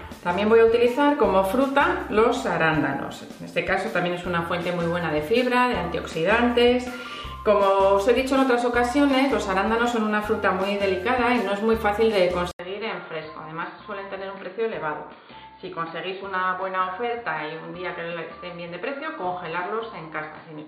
También voy a utilizar como fruta los arándanos. En este caso también es una fuente muy buena de fibra, de antioxidantes. Como os he dicho en otras ocasiones, los arándanos son una fruta muy delicada y no es muy fácil de conseguir en fresco. Además suelen tener un precio elevado. Si conseguís una buena oferta y un día que estén bien de precio, congelarlos en casa,